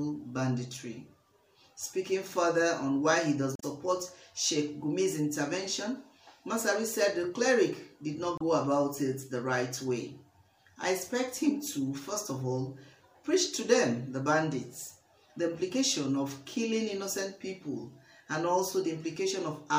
banditry. Speaking further on why he does support Sheikh Gumi's intervention, Masari said the cleric did not go about it the right way. I expect him to, first of all, preach to them, the bandits, the implication of killing innocent people and also the implication of